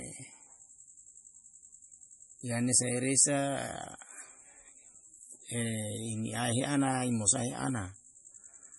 yane sae reisa i niae heana i mosae heana.